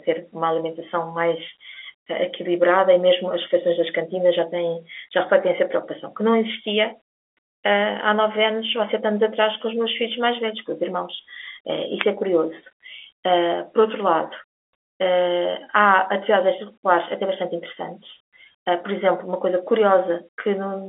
ter uma alimentação mais eh, equilibrada e mesmo as refeições das cantinas já têm, já refletem essa preocupação, que não existia eh, há nove anos ou sete anos atrás com os meus filhos mais velhos, com os irmãos. Eh, isso é curioso. Eh, por outro lado, eh, há atividades extracurriculares até bastante interessantes. Eh, por exemplo, uma coisa curiosa que no,